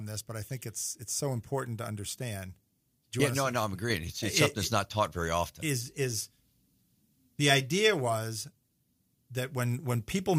this, but I think it's it's so important to understand. yeah, no, say, no, I'm agreeing. It's, it's it, something that's not taught very often. Is is the idea was that when when people